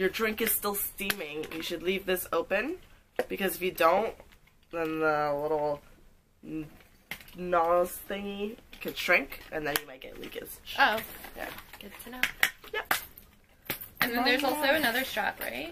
your drink is still steaming, you should leave this open because if you don't, then the little nozzle thingy could shrink and then you might get leakage. Oh. Yeah. Good to know. Yep. And then oh, there's yeah. also another strap, right?